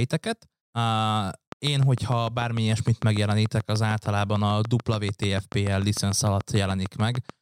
szoftvereiteket. Uh, én, hogyha bármi ilyesmit megjelenítek, az általában a WTFPL licensz alatt jelenik meg.